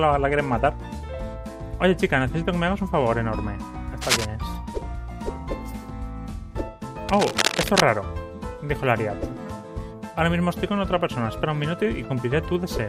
la, la quieren matar. Oye chica, necesito que me hagas un favor enorme quién es? Oh, esto es raro, dijo el ariad. Ahora mismo estoy con otra persona. Espera un minuto y cumpliré tu deseo.